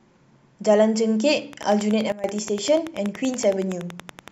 Jalan Chengkek Aljunied M R T Station and Queen's Avenue